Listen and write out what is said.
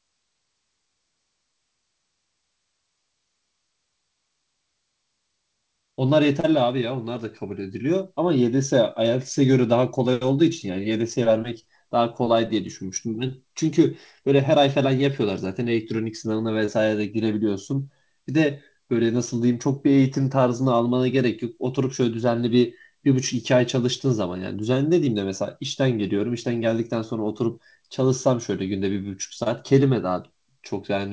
Onlar yeterli abi ya. Onlar da kabul ediliyor. Ama YDS IELTS'e göre daha kolay olduğu için yani YDS'ye vermek daha kolay diye düşünmüştüm ben. Çünkü böyle her ay falan yapıyorlar zaten. Elektronik sınavına vesaire de girebiliyorsun. Bir de böyle nasıl diyeyim çok bir eğitim tarzını almana gerek yok. Oturup şöyle düzenli bir bir buçuk iki ay çalıştığın zaman yani düzenli dediğimde mesela işten geliyorum. İşten geldikten sonra oturup çalışsam şöyle günde bir, bir buçuk saat kelime daha çok yani.